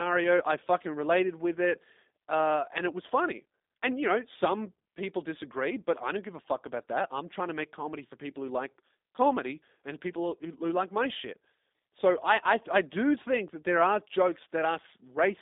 scenario. I fucking related with it, uh, and it was funny. And you know, some people disagreed, but I don't give a fuck about that. I'm trying to make comedy for people who like comedy and people who, who like my shit. So I, I I do think that there are jokes that are racist